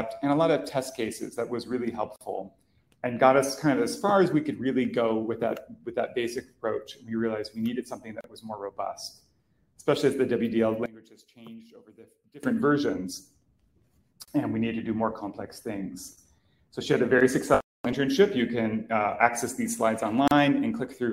and a lot of test cases that was really helpful and got us kind of as far as we could really go with that, with that basic approach. We realized we needed something that was more robust, especially as the WDL language has changed over the different versions and we need to do more complex things. So she had a very successful internship. You can uh, access these slides online and click through